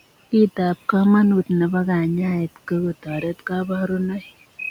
Kiit ap kamanut nepoo kanyaet ko kotoret kaparunoik.